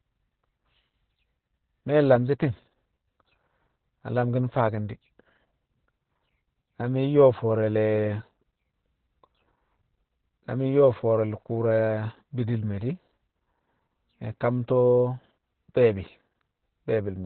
Me̱ lamshi̱ ti̱ng na lamki̱n mfaaki̱n di̱, na mi̱ nyo̱o̱ fo̱o̱rẹ le̱, na mi̱ nyo̱o̱ fo̱o̱re̱ le̱ kṵṵra bidi le̱ me̱ di̱, mi̱ kamto̱ be̱e̱bi̱, be̱e̱bi̱l